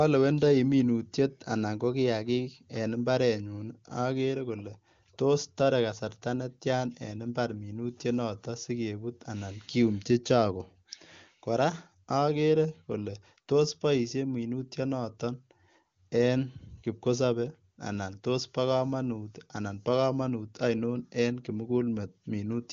Ololewendoi minutiet anan ko kiagik en imarenyun okere kole tos toree kasarta netiany minutionoton sikebut anan kiyumchi chokoo? Koraa okeree kole tos boisien minutionoton en kipkosebe anan tos bo komonut anan bo komonut oinon en kimugulmet